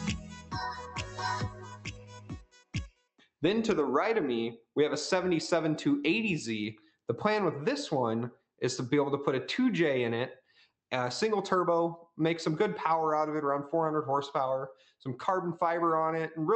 Then to the right of me, we have a 77 280Z. The plan with this one is to be able to put a 2J in it, a single turbo, make some good power out of it, around 400 horsepower, some carbon fiber on it, and